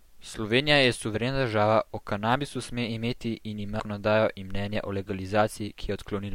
Slovenija je suverena država, o kanabisu sme imeti in ima zakonodajo in mnenje o legalizaciji, ki je odklonilno.